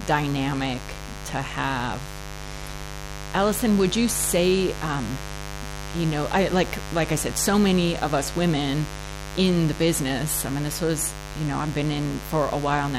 dynamic to have allison would you say um, you know i like like i said so many of us women in the business i mean this was you know i've been in for a while now